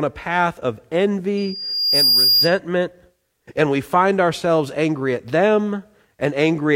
a path of envy and resentment, and we find ourselves angry at them and angry